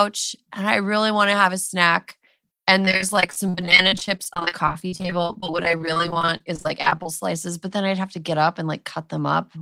couch and I really want to have a snack. And there's like some banana chips on the coffee table. But what I really want is like apple slices. But then I'd have to get up and like cut them up.